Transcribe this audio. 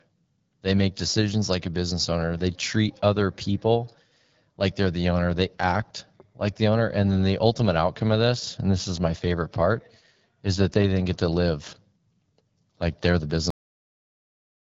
They make decisions like a business owner. They treat other people like they're the owner. They act like the owner. And then the ultimate outcome of this, and this is my favorite part, is that they then get to live like they're the business